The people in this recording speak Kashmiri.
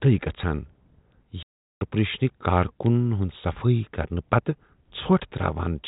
دٕے گژھان کارپوریشنٕکۍ کارکنن ہٕند صفایی کرنہٕ پتہٕ ژھۄٹھ ترٛاوان